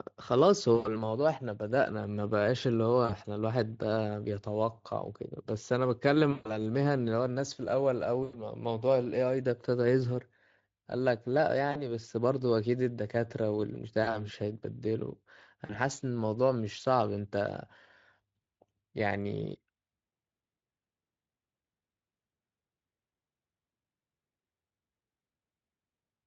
خلاص هو الموضوع احنا بدأنا ما بقاش اللي هو احنا الواحد بقى بيتوقع وكده بس أنا بتكلم المهن اللي هو الناس في الأول أول ما موضوع ال AI ده ابتدى يظهر قال لك لا يعني بس برضو اكيد الدكاترة والبتاع مش هيتبدلوا حاسس ان الموضوع مش صعب انت يعني